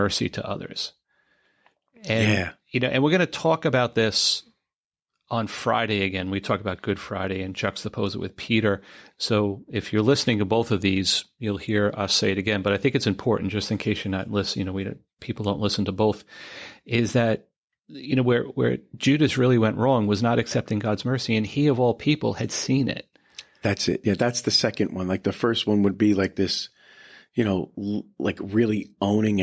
mercy to others. And, yeah. you know, and we're going to talk about this on Friday again, we talk about Good Friday and juxtapose it with Peter. So if you're listening to both of these, you'll hear us say it again. But I think it's important, just in case you're not listening, you know, we people don't listen to both, is that you know where where Judas really went wrong was not accepting God's mercy, and he of all people had seen it. That's it. Yeah, that's the second one. Like the first one would be like this, you know, like really owning